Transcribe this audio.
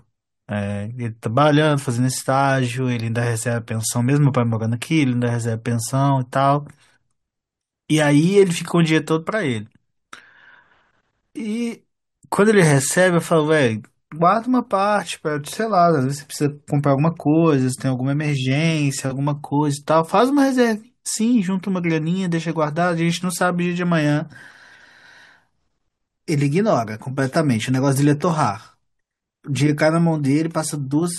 É, ele trabalhando, fazendo estágio, ele ainda recebe a pensão, mesmo o pai morando aqui, ele ainda recebe a pensão e tal. E aí ele ficou o dinheiro todo pra ele. E quando ele recebe, eu falo, velho, guarda uma parte pra, sei lá, às vezes você precisa comprar alguma coisa, se tem alguma emergência, alguma coisa e tal. Faz uma reserva, sim, junta uma graninha, deixa guardado, a gente não sabe o dia de amanhã. Ele ignora completamente. O negócio dele é torrar. O dinheiro cai na mão dele, passa duas.